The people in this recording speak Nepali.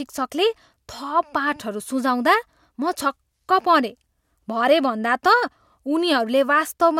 प्रशिक्षकले थप पाठहरू सुझाउँदा म छक्क परेँ। भरे भन्दा त उनीहरूले वास्तवमा